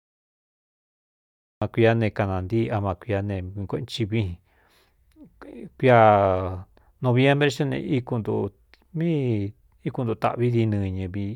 cuiá ne kanāntíi amá cuiá ne mi kuꞌen ci viin ki noviembre xíá ne íknu míi íkuntuutaꞌví dií nɨñɨ vi